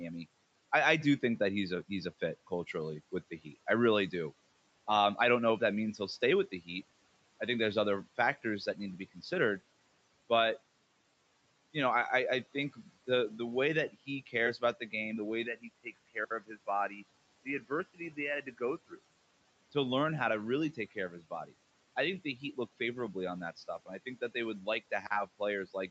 Miami. I, I do think that he's a he's a fit culturally with the Heat. I really do. Um, I don't know if that means he'll stay with the Heat. I think there's other factors that need to be considered, but you know, I, I think the the way that he cares about the game, the way that he takes care of his body, the adversity they had to go through to learn how to really take care of his body. I think the Heat look favorably on that stuff, and I think that they would like to have players like